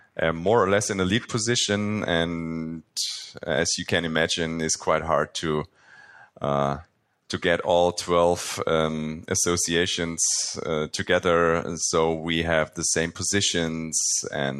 am more or less in a lead position, and uh, as you can imagine, it's quite hard to uh, to get all 12 um, associations uh, together so we have the same positions